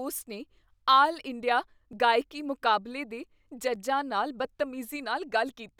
ਉਸ ਨੇ all India ਗਾਇਕੀ ਮੁਕਾਬਲੇ ਦੇ ਜੱਜਾਂ ਨਾਲ ਬਦਤਮੀਜੀ ਨਾਲ ਗੱਲ ਕੀਤੀ।